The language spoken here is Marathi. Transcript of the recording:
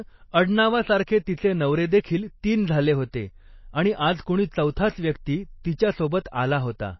अडनावासारखे तिचे नवरे देखील तीन झाले होते आणि आज कुणी चौथाच व्यक्ती तिच्यासोबत आला होता.